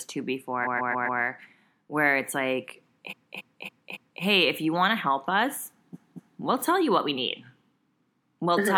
too before, where it's like, hey, if you want to help us, we'll tell you what we need. We'll mm-hmm. tell